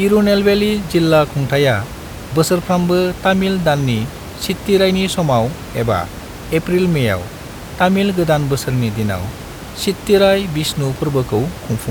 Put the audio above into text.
तिरुनेलवेली जिल्ला खुंथाया बोसोरफ्रामबो तामिल दाननि चित्तिराईनि समाव, एबा एप्रिल-मेयाव, तामिल गोदान बोसोरनि दिनाव चित्तिराई विष्णु फोर्बोखौ खुंफुङो।